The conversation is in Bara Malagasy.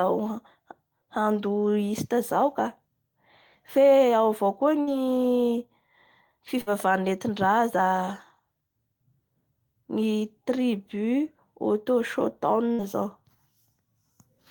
musuman